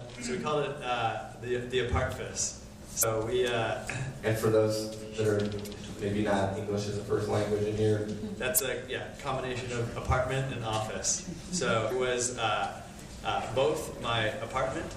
So we called it uh, the the apartment. So we. Uh, and for those that are maybe not English as a first language in here? That's a yeah combination of apartment and office. So was uh, uh, both my apartment